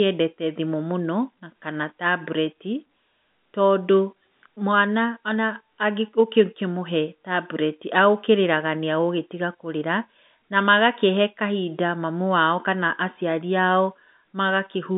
makĩendete thimũ mũno kana tablet, tondũ mwana ona ũngĩkĩmũhe tablet, agũkĩrĩraga nĩ agũgĩtiga kũrĩra. Na magakĩhe kahinda mami wao kana aciari ao magakĩhurũka,